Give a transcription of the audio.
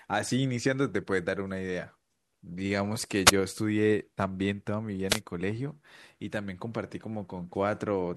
así iniciando te puedes dar una idea. Digamos que yo estudié también toda mi vida en el colegio y también compartí como con cuatro o,